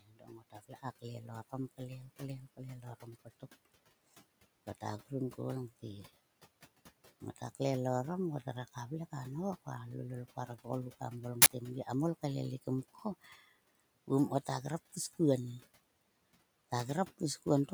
Ngot vle ka klel arom klel klel ko ta grung koul te. Ngot klel orom. ngota vle ka nho, koa lolo koaro tgoluk kmolte mhe kam ol kaelelik mote mye mko.